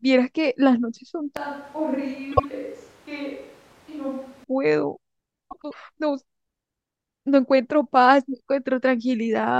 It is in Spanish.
vieras que las noches son tan horribles que, que no puedo, no, no, no encuentro paz, no encuentro tranquilidad,